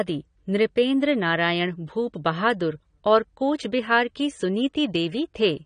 दादी नृपेंद्र नारायण भूप बहादुर और कूचबिहार की सुनीति देवी थे।